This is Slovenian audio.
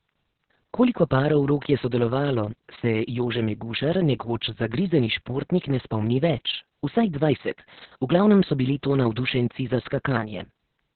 Koliko parov rok je sodelovalo, se Jože Megušar, nekoč zagrizeni športnik, ne spomni več, vsaj dvajset, v glavnem so bili to navdušenci za skakanje.